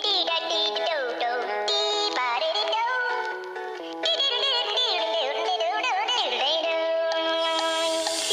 dee dee dee dee